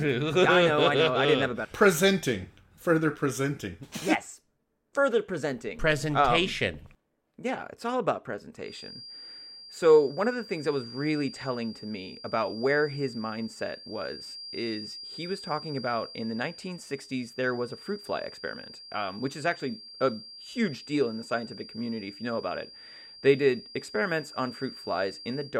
know i know i didn't have a better presenting further presenting yes further presenting. Presentation. Um, yeah, it's all about presentation. So, one of the things that was really telling to me about where his mindset was is he was talking about in the 1960s, there was a fruit fly experiment, um, which is actually a huge deal in the scientific community if you know about it. They did experiments on fruit flies in the